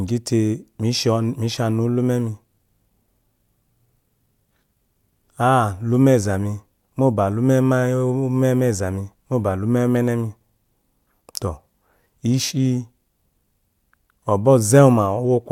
megyi te, me shi anuwu'a la ume mi a'a lu umenzami to eshi ɔbwɔze wumawuu umenenmi to eshi obwɔze wumawuu ɔwɔ